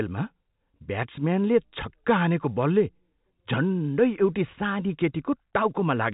खेलमा ब्याट्सम्यानले छक्का हानेको बलले झन्डै एउटी सानी केटीको टाउकोमा लाग्यो